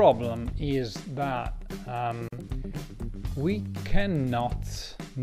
problem is that um, we cannot